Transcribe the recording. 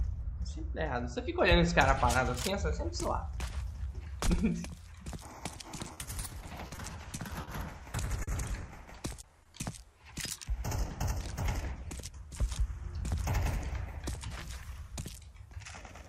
Sempre dá errado. Você fica olhando esse cara parado assim, você sempre se lá.